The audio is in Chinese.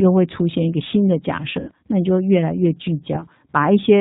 又会出现一个新的假设，那你就会越来越聚焦，把一些